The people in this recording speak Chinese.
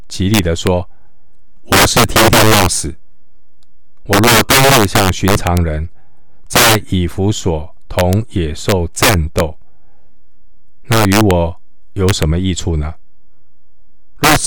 极力的说，我是天天冒死。我若当日像寻常人，在以弗所。同野兽战斗，那与我有什么益处呢？若死